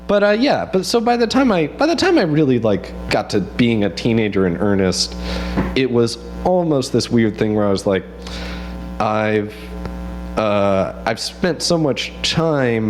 but uh, yeah, but so by the time I by the time I really like got to being a teenager in earnest, it was almost this weird thing where I was like, I've uh, I've spent so much time